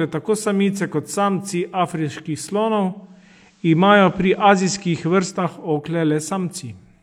tako samice kot samci afriških slonov, imajo pri azijskih vrstah okle le samci.